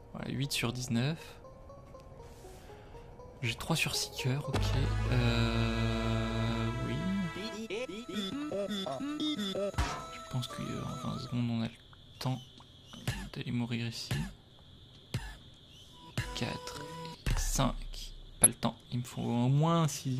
Voilà, 8 sur 19. J'ai 3 sur 6 cœurs, ok. Euh... Euh, en 20 secondes on a le temps d'aller mourir ici. 4 5. Pas le temps, il me faut au moins un sixième